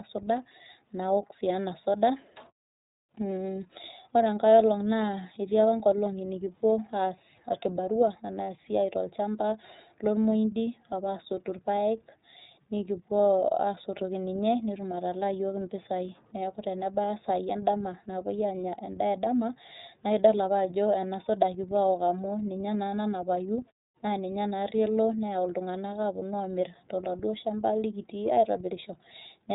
enasoda naok sii ena soda. mmh ore enkaeolong naa eti opa nkolong'i nikipuo aas olkibarua anaa esiai tolchamba lomuindi apa asotu irpaek nikupuo asotoki ninye netum atalaa iyiok impisai neaku tenebaya isaai endama naapuoi aanya endaa edama naidol apaajo enasoda kipuo aok amu ninye naa nanapayu naaninye naarrielo neyau iltung'anak aapuonu amirr toladuo shamba likitii aitobirisho